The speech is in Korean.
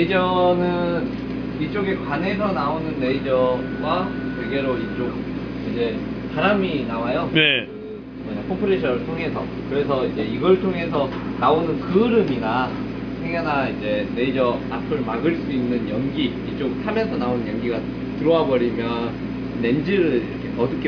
레이저는 이쪽에 관에서 나오는 레이저와 대개로 이쪽 이제 바람이 나와요. 네. 뭐냐 포프레이션을 통해서 그래서 이제 이걸 통해서 나오는 그을음이나 생겨나 이제 레이저 앞을 막을 수 있는 연기 이쪽 타면서 나오는 연기가 들어와 버리면 렌즈를 이렇게 어둡게